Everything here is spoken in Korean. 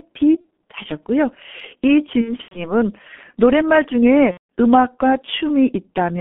빛 하셨고요. 이진실님은 노랫말 중에 음악과 춤이 있다면